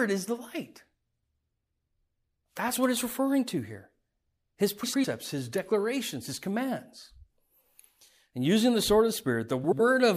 is the light. That's what it's referring to here his precepts, his declarations, his commands. And using the sword of the Spirit, the word of